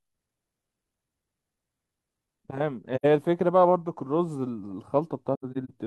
فاهم هي الفكره بقى برضك الرز الخلطه بتاعته دي اللي